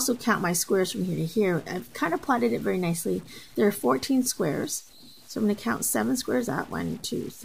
also count my squares from here to here, I've kind of plotted it very nicely. There are 14 squares. So I'm going to count seven squares out, one, two,